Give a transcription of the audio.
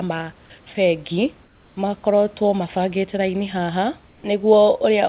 ma bengi. Makoretwo mabangĩte raini haha, nĩguo ũrĩa